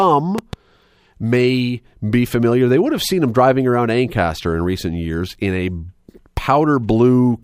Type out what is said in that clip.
Some may be familiar. They would have seen him driving around Ancaster in recent years in a powder blue